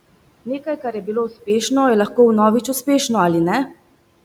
Nekaj, kar je bilo uspešno, je lahko vnovič uspešno, ali ne?